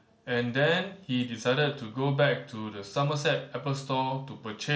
and then he decided to go back to the Somerset Apple store to purchase